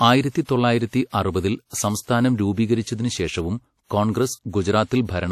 ആയിരത്തി തൊള്ളായിരത്തി അറുപതിൽ സംസ്ഥാനം രൂപീകരിച്ചതിനു ശേഷവും കോൺഗ്രസ് ഗുജറാത്തിൽ ഭരണം